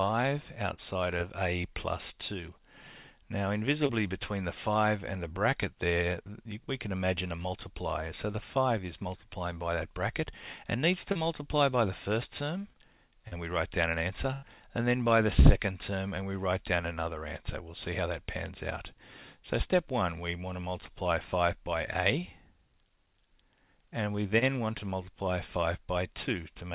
5 outside of a plus 2. Now invisibly between the 5 and the bracket there, we can imagine a multiplier. So the 5 is multiplying by that bracket and needs to multiply by the first term, and we write down an answer, and then by the second term and we write down another answer. We'll see how that pans out. So step 1, we want to multiply 5 by a, and we then want to multiply 5 by 2 to